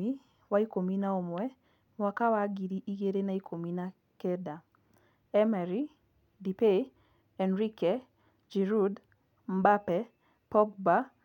wa-ikũmi na ũmwe Mwaka wa ngiri igĩrĩ na ikũmi na kenda: Emery, Depay, Enrique, Giroud, Mbappé, Pogba,